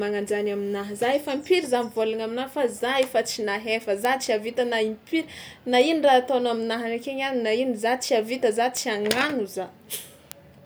mana an-jany aminahy? Za efa impiry za mivôlagna aminà fa za efa tsy nahefa za tsy havita na imp- na ino raha ataonao aminahy akegny any na ino za tsy havita za tsy hagnano za.